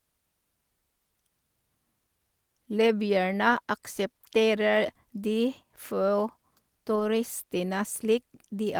Libyerne aksepterer de få turistene slik de